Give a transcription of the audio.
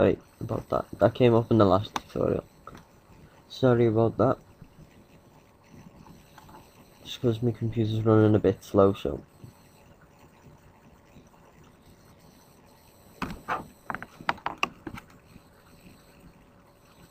sorry about that that came up in the last tutorial sorry about that just because my computer's running a bit slow so